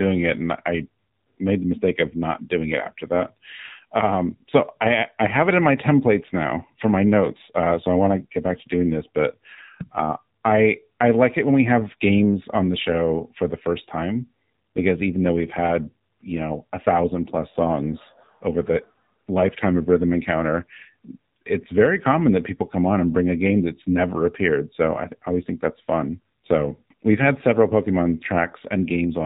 doing it, and I made the mistake of not doing it after that. Um, so I, I have it in my templates now for my notes. Uh, so I want to get back to doing this, but uh, I I like it when we have games on the show for the first time because even though we've had you know a thousand plus songs over the lifetime of Rhythm Encounter, it's very common that people come on and bring a game that's never appeared. So I, th- I always think that's fun. So we've had several Pokemon tracks and games